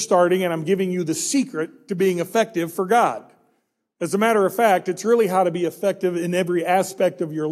starting and I'm giving you the secret to being effective for God. As a matter of fact, it's really how to be effective in every aspect of your